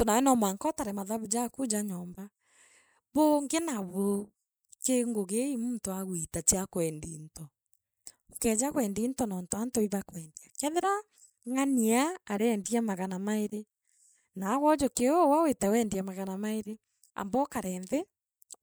nagwe noo mwanka utare mathabu jaku ja nyomba buungi naabu kii ngugi ii muntu agwita chia kwedia into ukeeja kwendiainto nontu antu ibaakweendia into kethira ng’ania ariendia magana mairi naagwe ujukie uu wite wendie magana mairi ambookanenthi